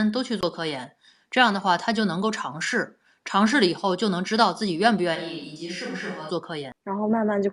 都去做科研，这样的话他就能够尝试，尝试了以后就能知道自己愿不愿意以及适不适合做科研，然后慢慢就